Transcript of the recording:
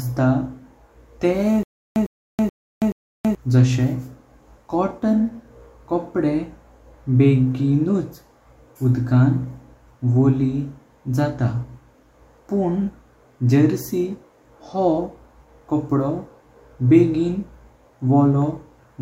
आसता। ते जाशे कॅटन कपडे वेगीनच उड़कान वळी जाता। पण जर्सी हो कपडो वेगीन वळो